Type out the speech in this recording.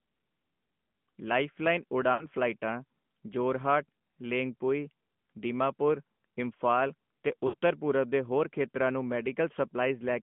lifeline Udan ਫ਼ਲਾਈਟਾਂ ਜੋਰਹਾਟ, ਲੇਂਗਪੁਈ, ਦੀਮਾਪੁਰ, ਇੰਫ਼ਾਲ ਤੇ ਉੱਤਰ ਪੂਰਬ ਦੇ ਹੋਰ ਖੇਤਰਾਂ ਨੂੰ ਮੈਡੀਕਲ ਸਪਲਾਈਜ਼ ਲੈ